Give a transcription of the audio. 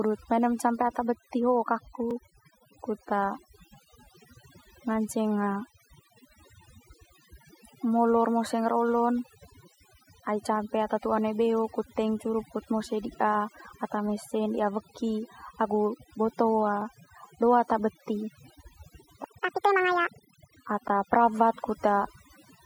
kudut menam campe ata beti ho kaku kut nganceng molor mose ngger olo'n ai teing ata tu'a one beo kut teing curup kut mose di'a, ata mese'n di'a weki agu boto do ata beti. Ta- tapi toe manga ata perawat kut